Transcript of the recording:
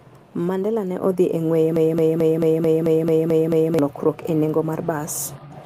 Mandela ne odhi e ng'weye lokruok e nengo mar bas.